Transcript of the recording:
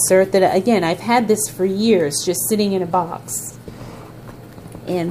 insert that, again, I've had this for years, just sitting in a box. And